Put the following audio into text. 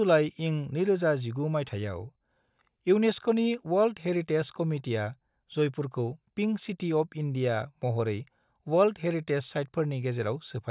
जुलाई इं 2019 माइथायाव, युनेस्क'नि अवाल्द हेरिटेज कमिटिआ जायपुरखौ " पिंक सिटि अफ इनडिया " महरै अवाल्द हेरिटेज साइटसफोरनि गेजेराव